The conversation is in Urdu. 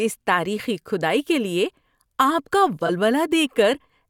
اس تاریخی کھدائی کے لیے آپ کا ولولہ دیکھ کر